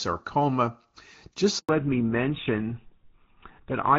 sarcoma. Just let me mention that